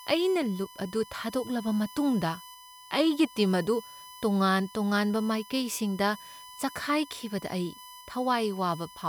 ꯑꯩꯅ ꯂꯨꯞ ꯑꯗꯨ ꯊꯥꯗꯣꯛꯂꯕ ꯃꯇꯨꯡꯗ ꯑꯩꯒꯤ ꯇꯤꯝ ꯑꯗꯨ ꯇꯣꯉꯥꯟ ꯇꯣꯉꯥꯟꯕ ꯃꯥꯏꯀꯩꯁꯤꯡꯗ ꯆꯈꯥꯏꯈꯤꯕꯗ ꯑꯩ ꯊꯋꯥꯏ ꯋꯥꯕ